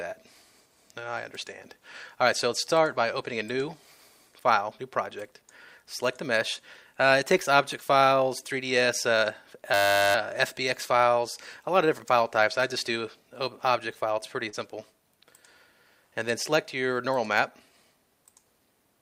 that. I understand. All right, so let's start by opening a new file, new project. Select the mesh. Uh, it takes object files, 3ds, uh, uh FBX files, a lot of different file types. I just do object file. It's pretty simple. And then select your normal map